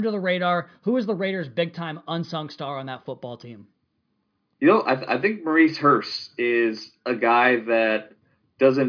the radar. Who is the Raiders' big time unsung star on that football team? You know, I, th- I think Maurice Hurst is a guy that doesn't